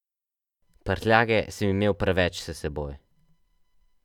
Prtljage sem imel preveč s seboj.